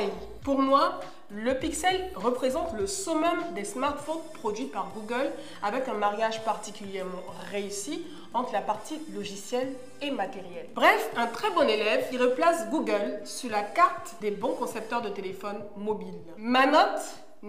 Pour moi, le Pixel représente le summum des smartphones produits par Google avec un mariage particulièrement réussi entre la partie logicielle et matérielle. Bref, un très bon élève qui replace Google sur la carte des bons concepteurs de téléphones mobiles. Ma note